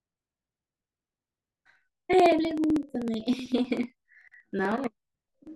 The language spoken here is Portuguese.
É, legume também. Não, é